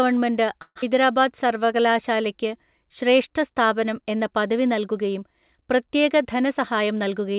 government Hyderabad സർവകലാശാലയ്ക്കു ശ്രേഷ്ഠസ്ഥാപനം എന്ന പദവി നൽകുകയും പ്രത്യേക ധനസഹായം നൽകുകയും